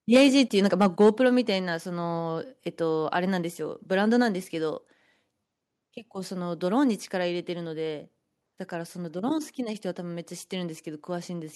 DIG っていうなんか、まあ、GoPro みたいな、その、えっと、あれなんですよ。ブランドなんですけど、結構そのドローンに力入れてるので、だからそのドローン好きな人は多分めっちゃ知ってるんですけど、詳しいんです